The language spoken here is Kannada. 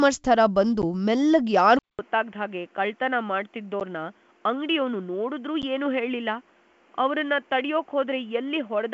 ಥರ ಬಂದು ಮೆಲ್ಲಗ್‌ ಯಾರ್ಗೂ ಗೊತ್ತಾಗ್ದ್‌ಹಾಗೆ ಕಳ್ತನ ಮಾಡ್ತಿದ್ದೋರ್ನ ಅಂಗ್ಡಿಯೋನು ನೋಡುದ್ರೂ ಏನೂ ಹೇಳ್ಲಿಲ್ಲ, ಅವ್ರನ್ನ ತಡ್ಯೋಕ್‌ ಹೋದ್ರೆ ಎಲ್ಲಿ ಹೊಡ್ದಾಟ,